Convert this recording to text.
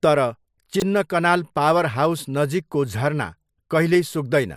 तर, Chinnakanal power house नजिकको झरना कहिल्यै सुक्दैन।